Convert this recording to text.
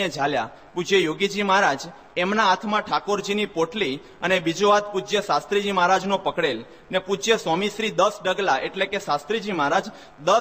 ઝાલ્યા પૂજ્ય યોગીજી મહારાજ એમના હાથમાં ઠાકોરજીની પોટલી અને બીજો હાથ પૂજ્ય શાસ્ત્રીજી મહારાજનો પકડેલ ને પૂજ્ય સ્વામીશ્રી દસ ડગલા એટલે કે શાસ્ત્રીજી મહારાજ દસ